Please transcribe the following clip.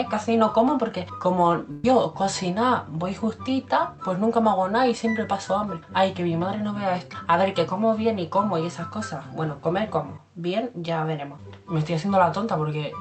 casi no como porque como yo cocina voy justita, pues nunca me hago nada y siempre paso hambre. Ay, que mi madre no vea esto. A ver, que como bien y como y esas cosas. Bueno, comer como. Bien, ya veremos. Me estoy haciendo la tonta porque